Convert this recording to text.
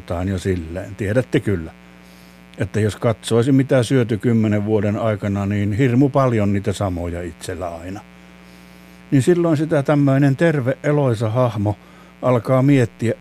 jotain jo silleen. Tiedätte kyllä, että jos katsoisi mitä syöty kymmenen vuoden aikana, niin hirmu paljon niitä samoja itsellä aina. Niin silloin sitä tämmöinen terve eloisa hahmo – alkaa miettiä,